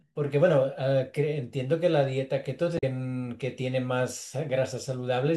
porque bueno, eh, cre- entiendo que la dieta keto es n- que tiene más grasas saludables